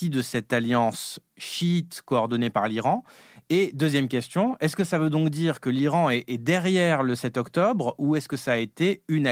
de cette alliance chiite coordonnée par l'Iran Et deuxième question, est-ce que ça veut donc dire que l'Iran est, est derrière le 7 octobre ou est-ce que ça a été une